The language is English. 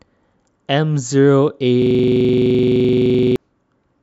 M zero A